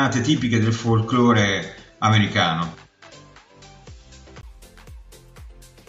tipiche del folklore americano.